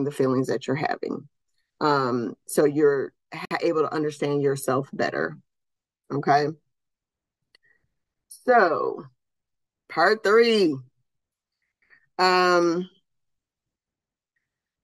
the feelings that you're having. Um, so you're ha- able to understand yourself better. Okay. So, part three. Um,